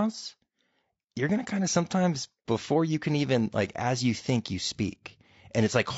house, you're going to kind of sometimes, before you can even, like, as you think, you speak. And it's like